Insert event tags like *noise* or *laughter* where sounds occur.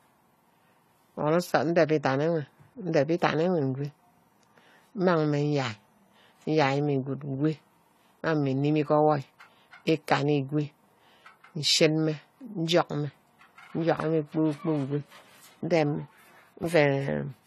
mbono nsort ndeb îdan ewe, ndeb îdan ewe ngo, mmang mme nyai, nyai mnne good ngo, mmangiˈmme Nnime ke orwoíí, Ecani Ego, Nchìnwe, njug mme, njug mme, njug mme kpor-kpork ngo. *noise* Nven